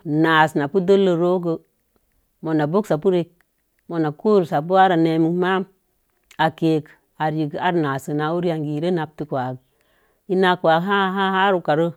nasə na pi dəllə rogə. muna bonso rekə gə. muna kurosa pu are kə. ā nemek ma'am ā kə. a rekiz memiz na wurii yakii i nak wa'ag arwukare